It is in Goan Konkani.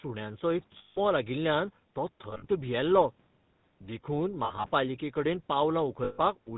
सुण्यांचो एक चोमो लागिल्ल्यान तो थर्त भियेल्लो. देखून म्हापालिकेकडेन पावलां उखलपाक